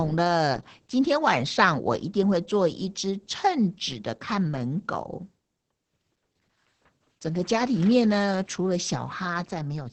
了。今天晚上我一定会做一只称职的看门狗。整个家里面呢，除了小哈，再没有